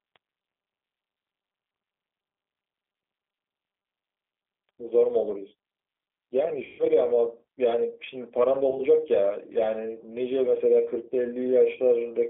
Zor mu oluruz? Yani şöyle ama yani şimdi paran da olacak ya. Yani nice mesela kırk, elli yaşlardaki